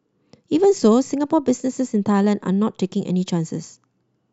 even so Singapore businesses in Thailand are not taking any chances